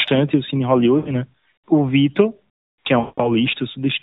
bastante o Cine Hollywood, né? O Vitor, que é paulista sudestino,